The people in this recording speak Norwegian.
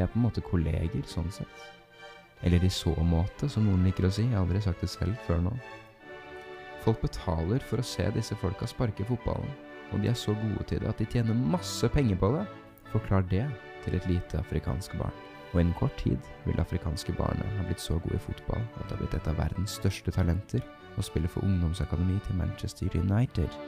er på en måte kolleger sånn sett. Eller i så måte, som noen liker å si. Jeg har aldri sagt det selv før nå. Folk betaler for å se disse folka sparke fotballen, og de er så gode til det at de tjener masse penger på det. Forklar det til et lite afrikansk barn. Og innen kort tid vil det afrikanske barnet ha blitt så god i fotball at det har blitt et av verdens største talenter og spiller for ungdomsakademi til Manchester United.